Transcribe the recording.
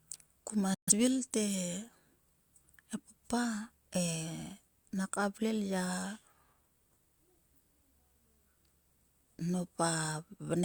Kuma svill te e papa e naka vle lya nop a vnek